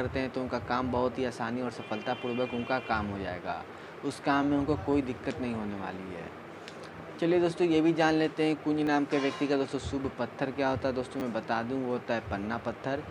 करते हैं तो उनका काम बहुत ही आसानी और सफलतापूर्वक उनका काम हो जाएगा उस काम में उनको कोई दिक्कत नहीं होने वाली है चलिए दोस्तों ये भी जान लेते हैं कुंज नाम के व्यक्ति का दोस्तों शुभ पत्थर क्या होता है दोस्तों मैं बता दूं वो होता है पन्ना पत्थर